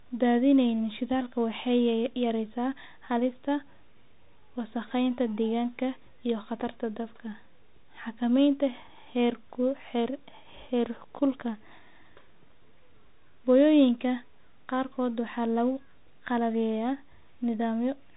daadineynin shidaalka waxaay yareysaa halista, wasaqeynta deeganka iyo qatarta dabka, xakameynta heer kulka. Boyooyinka qaarkood waxaa lagu qalabeyaa nidaamyo,